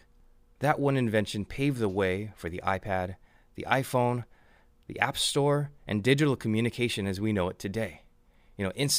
That one invention paved the way for the iPad, the iPhone, the App Store, and digital communication as we know it today. You know,